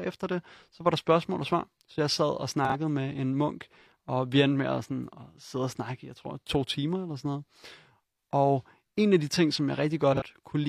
efter det, så var der spørgsmål og svar. Så jeg sad og snakkede med en munk, og vi endte med at, sådan, at sidde og snakke i, jeg tror, to timer eller sådan noget. Og en af de ting, som jeg rigtig godt kunne